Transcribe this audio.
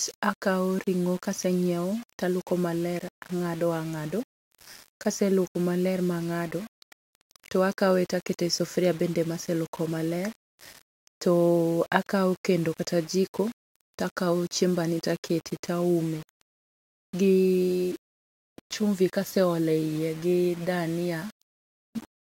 akawo ringó kasenyiewo, to aluoko maler, angádo angádo. Kaseluoko maler ma angádo, to akawe to akete e sufria bende ma aseluoko maler, to akao kendo kata jiko to akao chiembani takete toaume. Gi chumvi kaseole iye, gi dania,